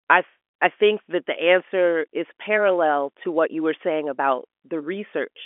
I I think that the answer is parallel to what you were saying about the research